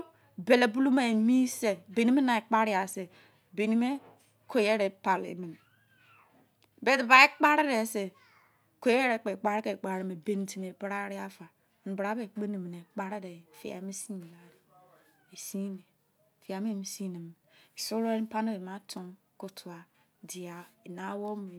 bori bulu ma mi sei bim sai kpane si bini me ko yere palinene but ba kpane den sei koyere bini pali ya fa kpare dil